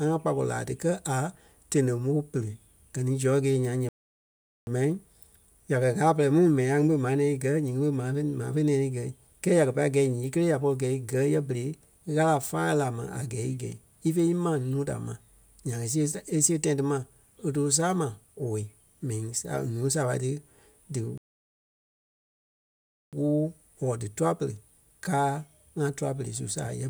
ŋa ŋá kpakolo láa ti kɛ̀ a téniŋ-ɓo pere. Gɛ ni George Gaye nyaŋ ǹyɛɛ mai, ya kɛ́ ŋâla pɛrɛ mu mɛni ŋai ŋí ɓé maa nɛ̃ɛ gɛ́ nyiŋí ɓé ma vé- maa vé nɛ̃ɛ ní í gɛ̀. Kɛɛ ya kɛ̀ pai gɛ́i nyii kelee ya pɔri gɛ́i gɛ́ yɛ berei Ɣâla fáa la ma a gɛɛ í gɛ́i ífe í maa núu da ma. Nyaŋ e síɣe- e siɣe tãi ti ma í too saa ma owei mɛni ŋí saa ǹúui saaɓa ti díwoo or dí tûa-pere káa ŋá tûa-pere su saa yɛ